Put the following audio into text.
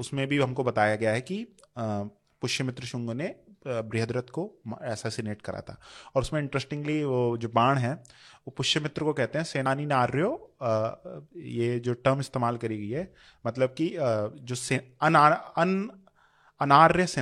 उसमें भी हमको बताया गया है कि पुष्यमित्र शुंग ने बृहद्रथ को एसासिनेट करा था और उसमें इंटरेस्टिंगली वो जो बाण है वो पुष्यमित्र को कहते हैं सेनानी नार्यो ये जो टर्म इस्तेमाल करी गई है मतलब कि जो से अन अनार्य